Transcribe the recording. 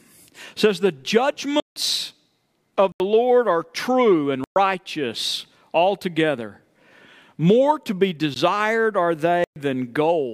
says, The judgments of Lord are true and righteous altogether. More to be desired are they than gold,